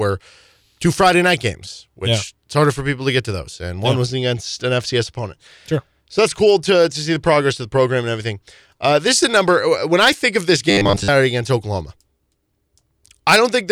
were two Friday night games, which yeah. it's harder for people to get to those. And one yeah. was against an FCS opponent. Sure. So that's cool to, to see the progress of the program and everything. Uh, this is a number. When I think of this game on Saturday against Oklahoma, I don't think